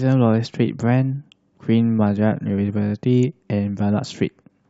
Logistry Branch Queen Margaret University and Bernam Street